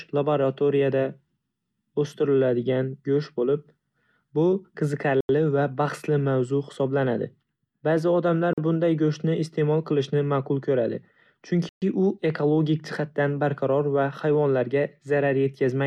laboratoriyada o'stiriladigan go'sht bo'lib, bu qiziqarli va bahsli mavzu hisoblanadi. Ba'zi odamlar bunday go'shtni iste'mol qilishni ma'qul ko'radi, chunki u ekologik jihatdan barqaror va hayvonlarga zarar yetkazmaydi.